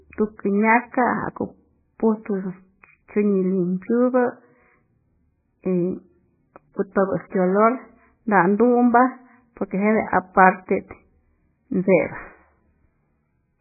tukä nyaka ja'ku pujtu syunyi limpyupä, y putpapä'i kyiolor nta't ntumpa por que jete aparte't ntze'pa.